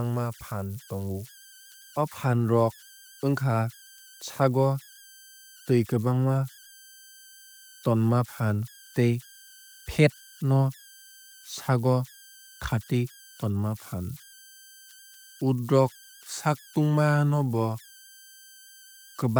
kwbangma phaan tongo. O phaan rok wngkha sago twui kwbangma tonma phaan tei fat no sakgo khati tonma phaan. Ut rok saak tungma no bo kwbang